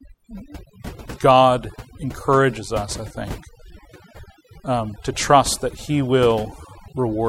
God encourages us, I think, um, to trust that He will reward